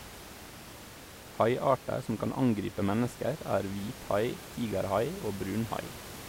Haiarter som kan angripe mennesker er hvithai, tigerhai og brunhai.